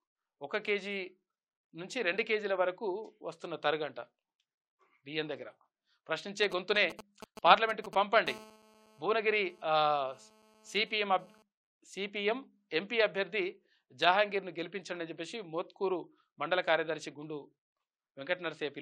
ఒక కేజీ నుంచి రెండు కేజీల వరకు వస్తున్న తరగంట బియ్యం దగ్గర ప్రశ్నించే గొంతునే పార్లమెంటుకు పంపండి భువనగిరి సిపిఎం సిపిఎం ఎంపీ అభ్యర్థి జహాంగీర్ను గెలిపించండి అని చెప్పేసి మోత్కూరు మండల కార్యదర్శి గుండు వెంకట నరసయ్య